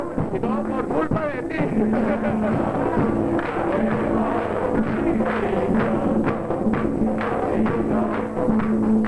y todo por culpa de ti.